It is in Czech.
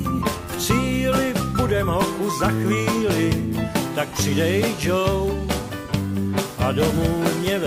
cíli, budem hochu za chvíli, tak přidej Joe a domů mě